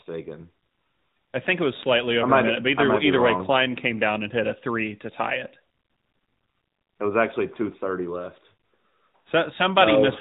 mistaken. I think it was slightly over might, a minute, but either either way, Cline came down and hit a three to tie it. It was actually two thirty left. So somebody missed